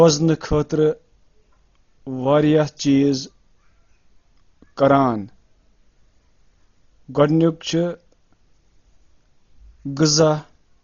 رٮ۪تن ہٕنٛز تیٲری چھُ کران، گلہٕ چھِ سونتس تہٕ رٮ۪تہٕ کٲلِس دوران اضٲفی گری دار